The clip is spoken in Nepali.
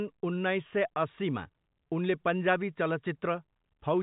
उन्नाइस सय अस्सीमा उनले पन्जाबी चलचित्र फौजी